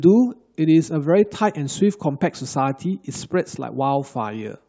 do it is a very tight and swift compact society it's spreads like wild fire